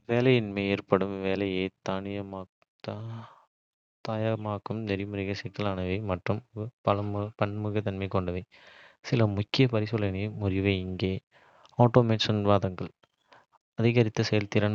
வேலையின்மையை ஏற்படுத்தும் வேலைகளை தானியக்கமாக்குவதற்கான நெறிமுறைகள் சிக்கலானவை மற்றும் பன்முகத்தன்மை கொண்டவை. சில முக்கிய பரிசீலனைகளின் முறிவு இங்கே: ஆட்டோமேஷனுக்கான வாதங்கள்: அதிகரித்த செயல்திறன்